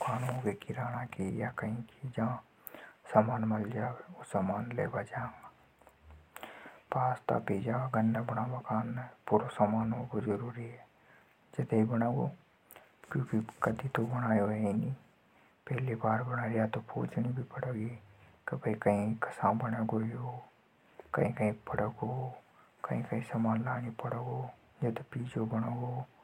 सामान लेंगा। Pasta pizza बणाबा काने सारा सामान होबो जरुरी है। कदी बणायो तो